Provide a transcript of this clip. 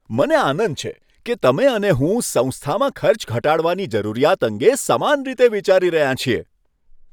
મને આનંદ છે કે તમે અને હું સંસ્થામાં ખર્ચ ઘટાડવાની જરૂરિયાત અંગે સમાન રીતે વિચારી રહ્યા છીએ.